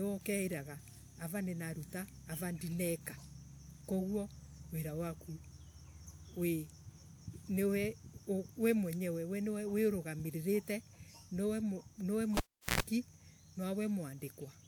niwe ukeiraga ava ninavuta ava ndineka koguo wira waku wii niwe we mwenyewe niwe wirugamiririte niwe mwiandaki nouawe mwandikwa.